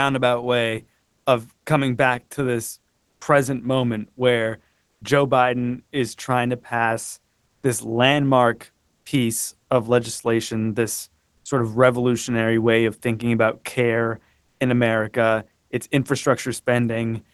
roundabout way of coming back to this present moment where Joe Biden is trying to pass this landmark piece of legislation, this sort of revolutionary way of thinking about care in America. It's infrastructure spending,